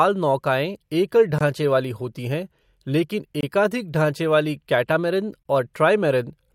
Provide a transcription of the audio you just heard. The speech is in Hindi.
पाल नौकाएं एकल ढाँचे वाली होती हैं, लेकिन एकाधिक ढाँचे वाली कैटामैरान और ट्राइमैरान